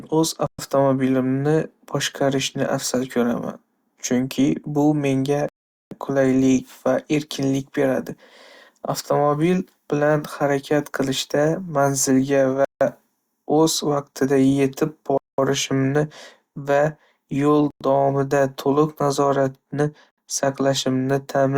oʻz avtomobilimni boshqarishni afsal koʻraman. Chunki bu menga qulaylik va erkinlik beradi. Avtomobil bilan harakat qilishda, manzilga va oʻz vaqtida yetib borishimni va yoʻl davomida to'liq nazoratni saqlashimni